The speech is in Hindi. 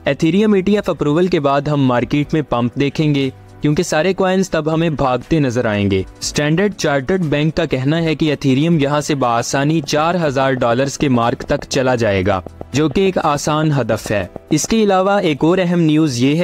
एथेरियम ईटीएफ अप्रूवल के बाद हम मार्केट में पंप देखेंगे क्योंकि सारे क्वाइंस तब हमें भागते नजर आएंगे स्टैंडर्ड चार्टर्ड बैंक का कहना है कि एथेरियम यहां से चार 4000 डॉलर्स के मार्क तक चला जाएगा जो कि एक आसान हदफ है इसके अलावा एक और अहम न्यूज़ ये है